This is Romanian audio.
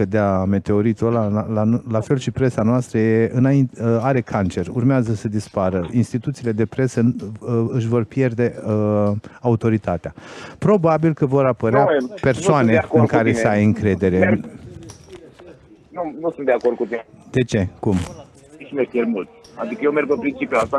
cădea meteoritul ăla, la, la, la fel și presa noastră e, înainte, uh, are cancer, urmează să dispară, instituțiile de presă uh, își vor pierde uh, autoritatea. Probabil că vor apărea no, persoane în care să ai încredere. Nu, nu sunt de acord cu tine. De ce? Cum? Ești mult. Adică eu merg pe principiul asta,